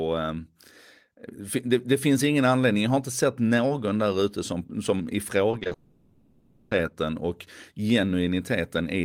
och ehm, det, det, finns ingen anledning, jag har inte sett någon där ute som, som ifrågasätter seriositeten och genuiniteten i